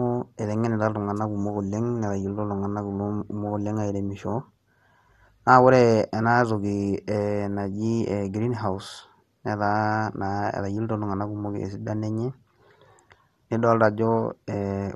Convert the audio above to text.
etengenita iltunganak kumok oleng netayiolito iltunganak kumok oleng airemisho naa kore ena toki eh naaji eh green house netaa naa etayiolito iltunganak kumok esidano enye nidolita ajo